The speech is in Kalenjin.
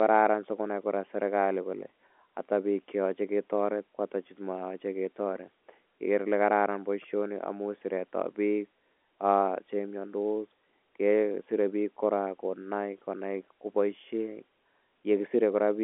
kararan sikonai kora serkali kole ata piik che yache ketaret ko ata che ma yache ketaret, igere ile kararan poishoni amh siret ap piik che miandos kesire piik kora konai kopaishe, ye kisire kora